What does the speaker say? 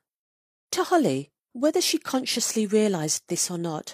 To Holly, whether she consciously realised this or not,